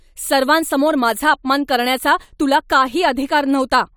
सर्वांसमोर माझा अपमान करण्याचा तुला काही अधिकार नव्हता.